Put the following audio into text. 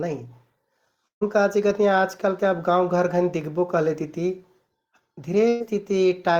नै, मुल काचिकहतियाँ आजकालके अब गाउँघर घैंन दिख्बो कहलेतिति धिरेसतिति